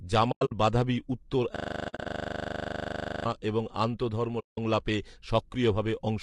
Jamal Badawi উত্তর এবং আন্তঃধর্ম সংলাপে সক্রিয়ভাবে অংশ